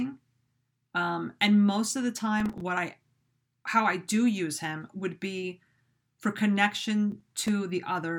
Um, and most of the time, what I, how I do use him would be for connection to the other